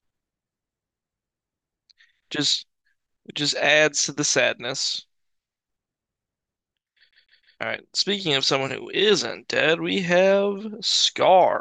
Just it just adds to the sadness. All right. Speaking of someone who isn't dead, we have Scar.